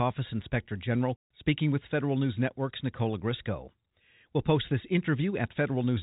Office Inspector General, speaking with Federal News Network's Nicole Ogrysko. We'll post this interview at